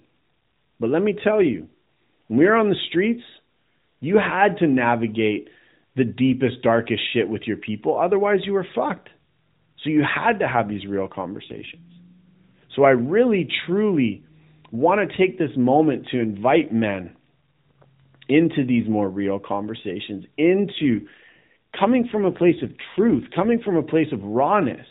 But let me tell you, when we were on the streets, you had to navigate the deepest, darkest shit with your people. Otherwise, you were fucked. So you had to have these real conversations. So I really, truly want to take this moment to invite men into these more real conversations, into coming from a place of truth, coming from a place of rawness.